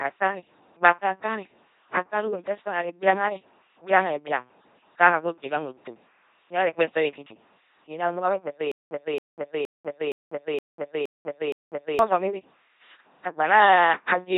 asasor ari mme akaka ari akari ke nsort, mbiagha ari, mbiahe-mbiang kana ke otu egehe otu ye-ari egbe nsort edi-dit, yene onor ugam ekpe nsort osume, abanga aje